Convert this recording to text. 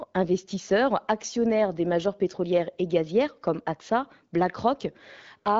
investisseurs, actionnaires des majeures pétrolières et gazières, comme AXA, BlackRock, à